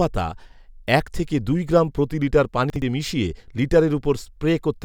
পাতা এক দুই গ্রাম প্রতি লিটার পানিতে মিশিয়ে লিটারের উপর স্প্রে করতে